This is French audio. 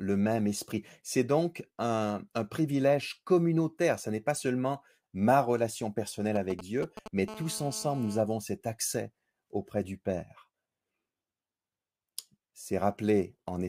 le même esprit. C'est donc un, un, privilège communautaire, ce n'est pas seulement ma relation personnelle avec Dieu, mais tous ensemble, nous avons cet accès auprès du Père. C'est rappelé en